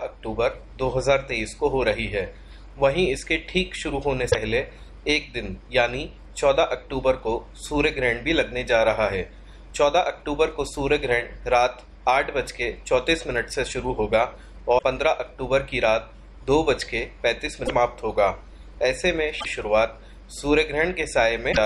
अक्टूबर 2023 को हो रही है वहीं इसके ठीक शुरू होने पहले एक दिन यानी 14 अक्टूबर को सूर्य ग्रहण भी लगने जा रहा है 14 अक्टूबर को सूर्य ग्रहण रात आठ बज के चौंतीस मिनट से शुरू होगा पंद्रह अक्टूबर की रात दो बज के पैंतीस समाप्त होगा ऐसे में शुरुआत सूर्य ग्रहण के साय में जा